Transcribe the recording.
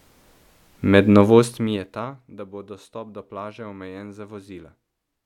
Med novostmi je ta, da bo dostop do plaže omejen za vozila.